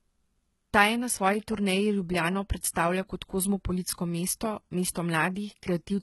Ta je na svoji turneji Ljubljano predstavljal kot kozmopolitsko mesto, mesto mladih, kreativcev